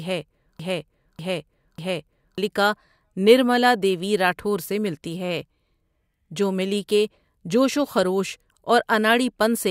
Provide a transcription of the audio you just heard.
ملکہ نرملا دیوی راٹھور سے ملتی ہے، جو ملی کے جوش و خروش اور اناڑی پن سے